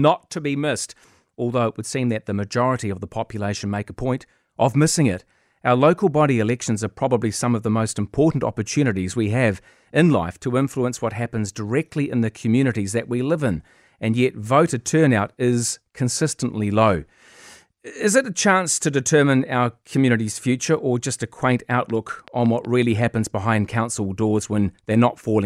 not to be missed, although it would seem that the majority of the population make a point of missing it. Our local body elections are probably some of the most important opportunities we have in life to influence what happens directly in the communities that we live in, and yet voter turnout is consistently low. Is it a chance to determine our community's future or just a quaint outlook on what really happens behind council doors when they're not falling